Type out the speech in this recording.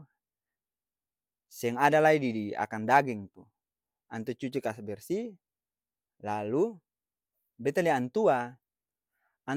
seng ada lai di di-akang daging tu, antua cuci kas bersi lalu, beta lia antua,